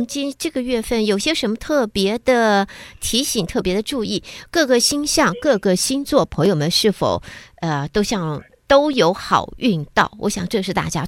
今这个月份有些什么特别的提醒？特别的注意，各个星象、各个星座朋友们是否呃都像都有好运到？我想这是大家